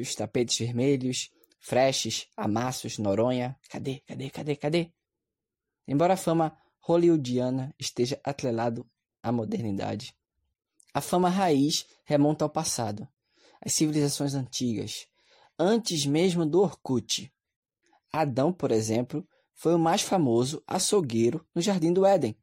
tapetes vermelhos, freches, amassos, Noronha. Cadê, cadê, cadê, cadê? Embora a fama hollywoodiana esteja atrelado à modernidade, a fama raiz remonta ao passado, às civilizações antigas, antes mesmo do Orkut. Adão, por exemplo, foi o mais famoso açougueiro no Jardim do Éden.